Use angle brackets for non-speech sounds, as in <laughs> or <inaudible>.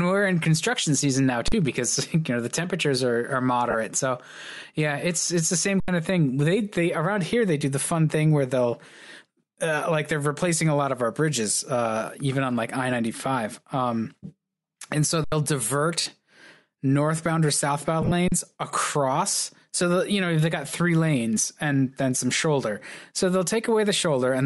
we're in construction season now too, because <laughs> you know the temperatures are, are moderate. So, yeah, it's it's the same kind of thing. They they around here they do the fun thing where they'll. Uh, like they're replacing a lot of our bridges, uh, even on like I ninety five, um, and so they'll divert northbound or southbound lanes across. So the, you know they got three lanes and then some shoulder. So they'll take away the shoulder and